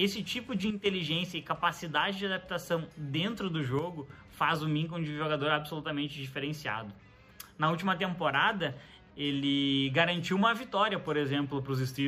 esse tipo de inteligência e capacidade de adaptação dentro do jogo faz o Mincon de jogador absolutamente diferenciado. Na última temporada, ele garantiu uma vitória, por exemplo, para os